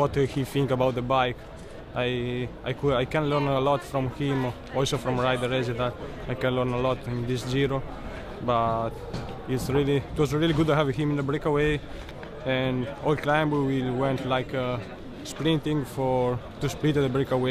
what he think about the bike. I, I, could, I can learn a lot from him, also from Ryder Rezi that I can learn a lot in this Giro. But it's really, it was really good to have him in the breakaway. And all climb we went like uh, sprinting for to split the breakaway